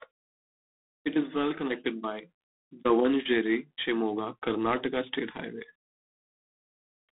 It is well connected by Davangere-Shimoga Karnataka state highway.